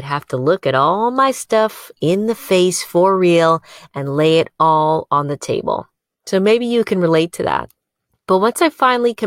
have to look at all my stuff in the face for real and lay it all on the table. So maybe you can relate to that. But once I finally